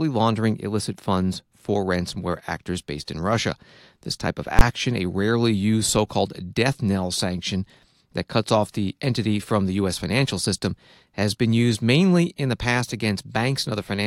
laundering illicit funds for ransomware actors based in Russia. This type of action, a rarely used so called death knell sanction that cuts off the entity from the U.S. financial system, has been used mainly in the past against banks and other financial